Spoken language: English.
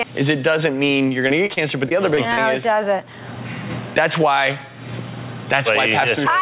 Is it doesn't mean you're gonna get cancer, but the other big no, thing is. No, it doesn't. That's why that's But why you Pabst just- Blue I